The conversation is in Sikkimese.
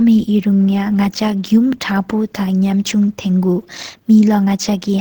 གུམ་ཐང་པོ་ཐང་ཉམ་ཆུང་ཐང་གུ།